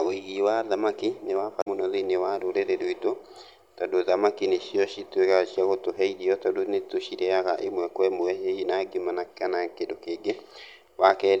wĩigi wa thamaki nĩ wa mũno thĩiniĩ wa rũrĩrĩ rwitũ, tondũ thamaki nĩcio cituĩkaga cia gũtũhe irio tondũ nĩtũcirĩaga ĩmwe kwa ĩmwe, hihi na ngima na kana kĩndũ kĩngĩ. Wa kerĩ,